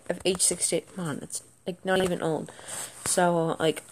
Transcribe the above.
of age 68. Come on, it's like not even old. So, like, I